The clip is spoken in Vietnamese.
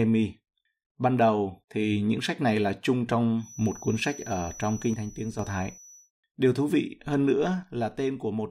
Nehemi Ban đầu thì những sách này là chung trong một cuốn sách ở trong Kinh Thánh tiếng Do Thái. Điều thú vị hơn nữa là tên của một